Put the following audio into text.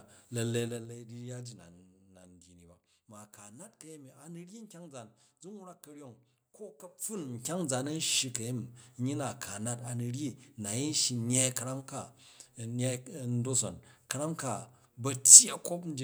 lalai wai di yya ji na̱n na̱n dyyi ni ba, ma ku a nat ka̱yemi, a nu ryyi nkyang nzaan zu n wrak ka̱ryong ko ka̱pffun nkyang nzaan a̱n shyi ka̱yeni nyyi na ku a nat a̱ nu ryyi na yin shyi nyaai a̱ndoson ka̱ram ka ba̱tyyi a̱kop njit